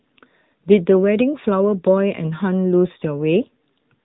did the wedding flower boy and Hun lose their way